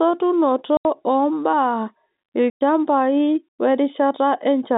Esotunoto oo mbaa ilchamba we rishata enchan.